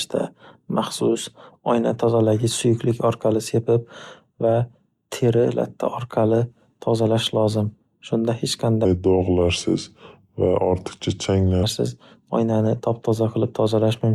maxsus, oyna tozadagi suyuklik orqali sepib va teri latta orqali tozalash lozim, shunda hech qanday dog'larsiz va ortiqcha changlarsiz oynani top-toza qilib tozalash